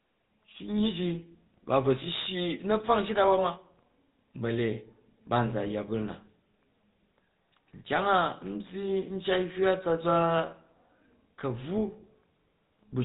cunyyi ji ba bvo shi shyi u na̱bvwa njit du ba ma balle ba nza yya burna, nkyang a an byyi n cat hywa a̱nta̱zwa ka̱bvu bu̱